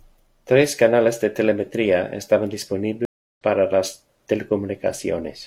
Tres canales de telemetría estaban disponibles para las telecomunicaciones.